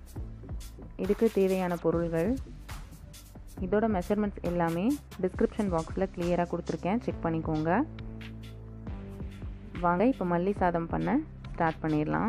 இதுக்கு தேவையான பொருள்கள் இதோட மெஷர்மெண்ட்ஸ் எல்லாமே டிஸ்கிரிப்ஷன் பாக்ஸில் கிளியராக கொடுத்துருக்கேன் செக் பண்ணிக்கோங்க வாங்க இப்போ மல்லி சாதம் பண்ண ஸ்டார்ட் பண்ணிடலாம்